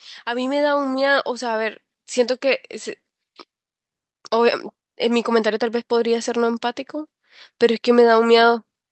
A mí me da un miedo, o sea, a ver, siento que es- obvia- en mi comentario tal vez podría ser no empático, pero es que me da un miedo,